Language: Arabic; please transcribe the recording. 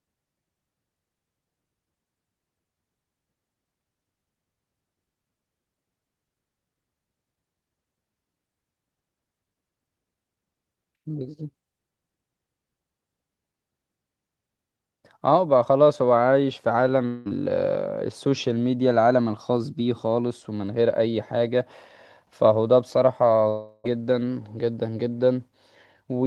بالظبط اه بقى خلاص هو عايش في عالم ال- آه، السوشيال ميديا العالم الخاص بيه خالص ومن غير اي حاجة فهو ده بصراحة جدا جدا جدا